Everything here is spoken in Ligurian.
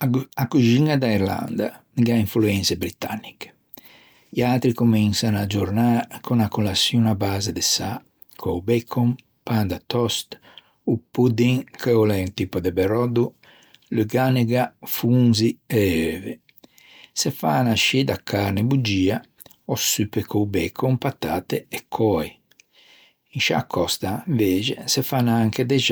A coxiña da Irlanda gh'à influençe britanniche. Liatri cominsan a giornâ con a colaçion à base de sâ, co-o bacon, pan da toast ò pudding che o l'é un tipo de berödo, luganega, fonzi e euve. Se fan ascì da carne boggia ò suppe co-o bacon, patatte e cöi. In sciâ còsta, invexe, se fan anche de